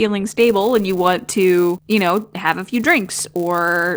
feeling stable and you want to, you know, have a few drinks or